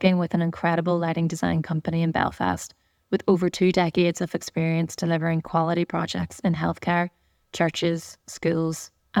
working with an incredible lighting design company in Belfast with over two decades of experience delivering quality projects in healthcare, churches, schools, and